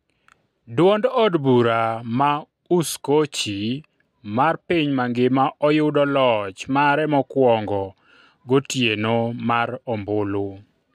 duond od bura ma Uskochi mar piny mangima oyudo loch mare mokwongo, gotieno mar ombulu